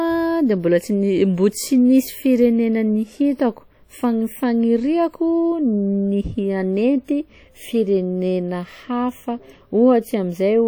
de mbola tsy ni- mbo tsy nisy firenena nihitako, fa gny fagniriako ny hianenty firenena hafa ohatsy am'izay